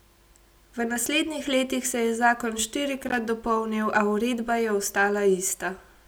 V naslednjih letih se je zakon štirikrat dopolnil, a uredba je ostala ista.